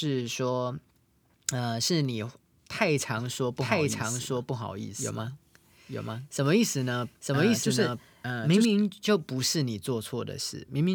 是说，呃，是你。太常说不好意思了，有吗？什么意思呢？嗯，就是明明就不是你做错的事，明明